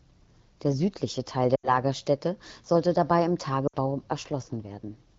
Der südliche Teil der Lagerstätte sollte dabei im Tagebau erschlossen werden.